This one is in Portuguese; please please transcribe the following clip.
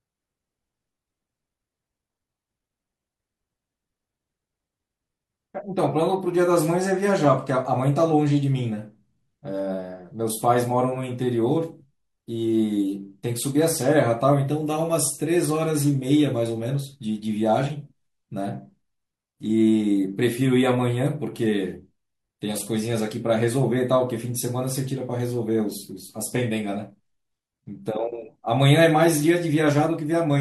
Então, o plano pro Dia das Mães é viajar, porque a a mãe tá longe de mim, né? Meus pais moram no interior e tem que subir a serra, tal. Então dá umas três horas e meia, mais ou menos, de, de viagem, né? E prefiro ir amanhã, porque tem as coisinhas aqui para resolver, e tal. Que fim de semana você tira para resolver os, os- as pendengas, né? Então, amanhã é mais dia de viajar do que ver a mãe,